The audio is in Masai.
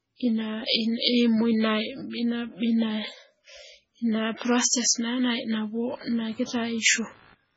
eimu ina ina process na egira aisho